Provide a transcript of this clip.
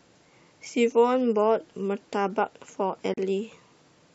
Savion bought Murtabak For Ally